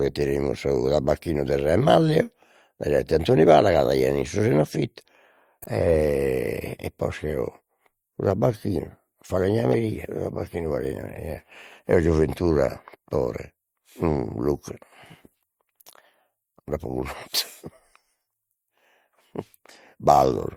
retiremus su tabacchinu dai se Mallio, dai se tiu Antoni Pala, ca l'aian issos in affittu, e e posca eo su tabacchinu, falegnameria su tabbacchinu falegnameria eo gioventura Tore non d'apo connotu ballos